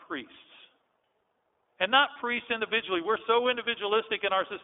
priests. And not priests individually. We're so individualistic in our